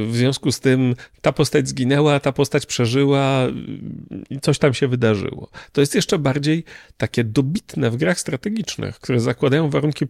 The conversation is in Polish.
związku z tym ta postać zginęła, ta postać przeżyła y, i coś tam się wydarzyło. To jest jeszcze bardziej takie dobitne w grach strategicznych, które zakładają warunki